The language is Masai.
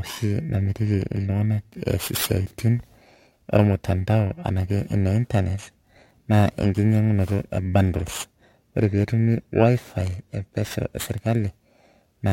oshi namitiki iltung'anak ees isiaitin, olmtandao, enake ene Internet, naa enkinyang'unoto e bundles. Ore petumi WiFi epesho eserkali, na